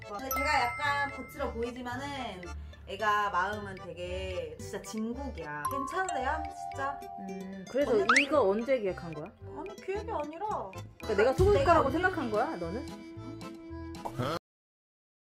근데 제가 약간 거칠어 보이지만은 애가 마음은 되게 진짜 진국이야 괜찮으세요? 진짜? 음, 그래서 언제- 이거 언제 기획한 거야? 아니 기획이 아니라 그러니까 내가 속을 거라고 생각한 거야, 너는? 어?